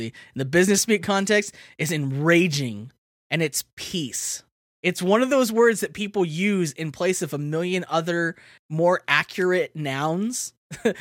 In the business speak context is enraging and it's peace. It's one of those words that people use in place of a million other more accurate nouns. and